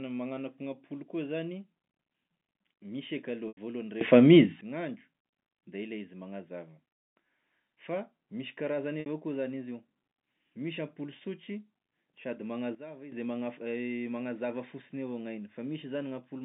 magnano akoa gn'ampoly koa zany, misy eka aloha voalohany refa mizy gn'andro de ilay izy magnazava, fa misy karazany evao koa zany izy io, misy ampoly sotry sady manazava izy e manaf- manazava fosiny avao gn'ainy, fa misy zany gn'ampoly